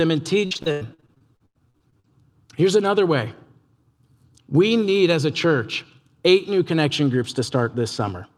them, and teach them? Here's another way we need, as a church, eight new connection groups to start this summer.